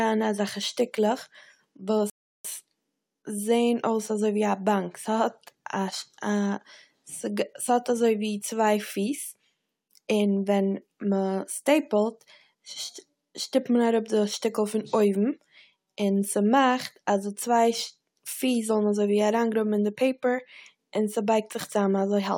אריין אזאלכע שטיקלעך וואס זעהן אויס אזוי ווי א באקס, ס'האט א- א ס'האט אזוי ווי צוויי פיס און ווען מ'סטעיפלט שטופט מען אראפ די שטיקל פון אויבן און ס'מאכט אז די צוויי פיס זאלן אזוי ווי אריינגראבן אין די פעיפער און ס'בייגט זיך צוזאם אזוי האלט